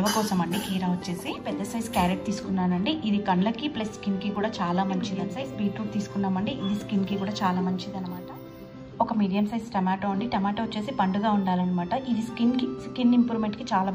కోసం అండి కీరా వచ్చేసి పెద్ద సైజ్ క్యారెట్ తీసుకున్నానండి ఇది కళ్ళకి ప్లస్ స్కిన్కి కూడా చాలా మంచిది సైజ్ బీట్రూట్ తీసుకున్నామండి ఇది స్కిన్కి కూడా చాలా మంచిది అనమాట ఒక మీడియం సైజ్ టమాటో అండి టమాటో వచ్చేసి పండుగ ఉండాలన్నమాట ఇది స్కిన్కి స్కిన్ ఇంప్రూవ్మెంట్కి చాలా